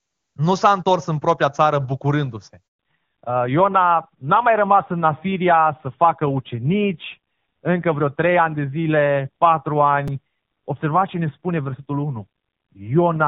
nu s-a întors în propria țară bucurându-se. Uh, Iona n-a mai rămas în Asiria să facă ucenici, încă vreo trei ani de zile, patru ani. Observați ce ne spune versetul 1. Iona